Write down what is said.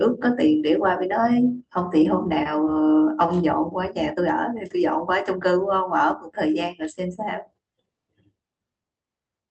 ước có tiền để qua bên đó ấy. Không thì hôm nào ờ, ông dọn qua nhà tôi ở Thì tôi dọn qua chung cư của ông ở một thời gian rồi xem sao